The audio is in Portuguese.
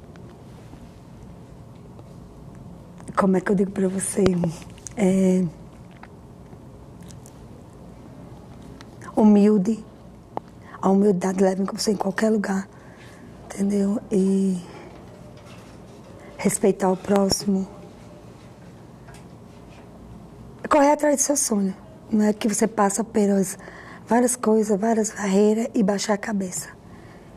Como é que eu digo para você? É... Humilde a humildade leva você em qualquer lugar, entendeu? E respeitar o próximo. Correr atrás do seu sonho. Não é que você passa pelas várias coisas, várias barreiras e baixar a cabeça.